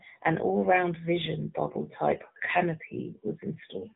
an all-round vision bubble-type canopy was installed.